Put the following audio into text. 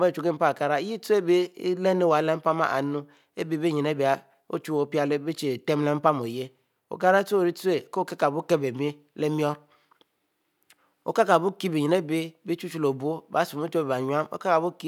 bieh chie kie mpan akira yeh tue abieh lenu iwuie tue orikkile kibokie bene, kabkie beyen abieh-abieh lo-abur. beih asumutu abieh-abie nue